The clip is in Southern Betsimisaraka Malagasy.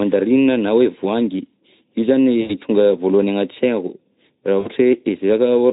mandarine na hoe voangy, io zany tonga voalohany agnaty saignako, raha ohatry izy ndreka